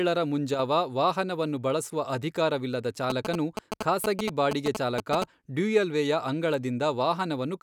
ಏಳರ ಮುಂಜಾವ ವಾಹನವನ್ನು ಬಳಸುವ ಅಧಿಕಾರವಿಲ್ಲದ ಚಾಲಕನು ಖಾಸಗಿ ಬಾಡಿಗೆ ಚಾಲಕ ಡ್ಯುಯಲ್ವೇಯ ಅಂಗಳದಿಂದ ವಾಹನವನ್ನು